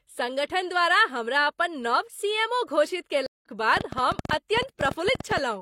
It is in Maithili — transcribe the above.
संगठन द्वारा हमरा अपन नव सी. एम. ओ. घोषित कयलाक बाद हम अत्यंत प्रफुल्लित छलहुँ।